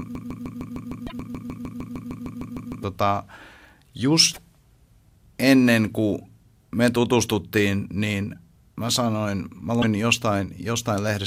tota, just ennen kuin me tutustuttiin, niin mä sanoin, mä luin jostain, jostain lehdestä